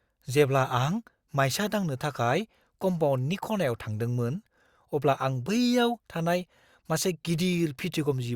जेब्ला आं मायसा दांनो थाखाय कमपाउन्दनि खनायाव थांदोंमोन, अब्ला आं बैयाव थानाय मासे गिदिर फिथिगम